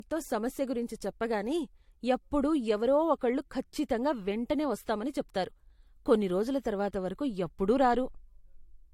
సమస్య గురించి చెప్పగానే ఎప్పుడూ ఎవరో ఒకళ్ళు ఖచ్చితంగా వెంటనే వస్తామని చెప్తారు, కొన్ని రోజుల తరువాత వరకు ఎప్పుడూ రారు.